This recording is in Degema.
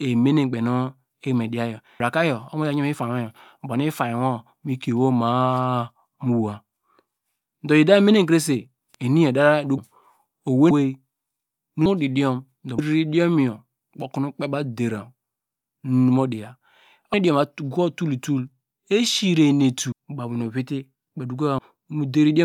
kpen nu emene ibraka yor okonu ifainy wor mi kiowo ma- a mu wa bidamene krese eniyor edaduko owei owei ini idiom yor boko nu ikpei baw deram nu nu modiya okonu idiom iva guwa tutu esirehinetu ubavi nu uvitii eduko mamu mu der idiom